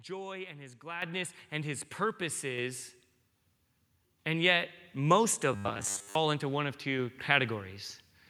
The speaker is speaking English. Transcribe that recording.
joy and His gladness and His purposes. And yet, most of us fall into one of two categories.